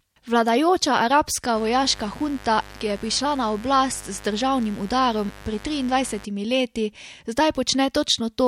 Vladajoča arabska vojaška hunta, ki je prišla na oblast z državnim udarom pred triindvajsetimi leti, zdaj počne točno to,